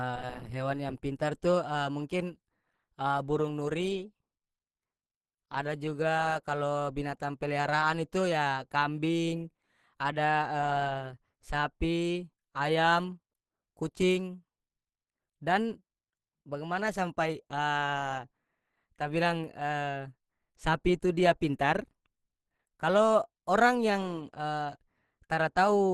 hewan yang pintar tu mungkin burung nuri ada juga kalo binatang peliharaan itu ya kambing ada sapi ayam kucing dan bagaimana sampai ta bilang sapi itu dia pintar kalo orang yang tara tau